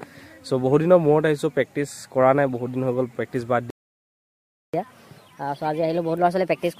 চ' বহুদিনৰ মূৰত আহিছোঁ প্ৰেক্টিচ কৰা নাই বহুত দিন হৈ গ'ল প্ৰেক্টিচ বাদ দিয়া চ' আজি আহিলোঁ বহুত ল'ৰা ছোৱালী প্ৰেক্টিছ